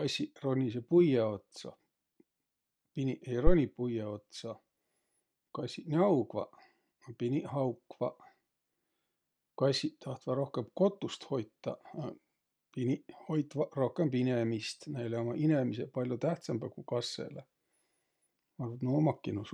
Kassiq ronisõq puiõ otsa. Piniq ei roniq puiõ otsa. Kassiq n'augvaq, a piniq haukvaq. Kassiq tahtvaq rohkõmb kotust hoitaq, a piniq hoitvaq rohkõmb inemist. Näile ummaq inemiseq palľo tähtsämbäq ku kassõlõ. Nuuq ummaki nuuq